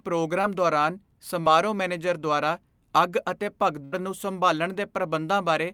programme ਦੌਰਾਨ ਸਮਾਰੋਹ manager ਦੁਆਰਾ ਅੱਗ ਅਤੇ ਭਗਦੜ ਨੂੰ ਸੰਭਾਲਣ ਦੇ ਪ੍ਰਬੰਧਾਂ ਬਾਰੇ